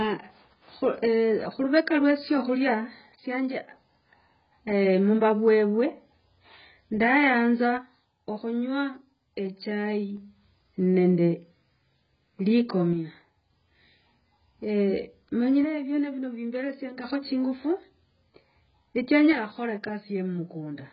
khulveeka iwe syakhulia syanje eeh muvauwevwe, ndayanza ekhunywa echai nende likomia. manyie vyinevyo vine vimberesiangakho chingufu vicha nyola khukhola ekasi yo mukunda.